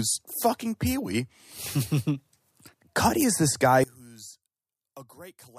who's fucking Pee Wee. Cudi is this guy who's a great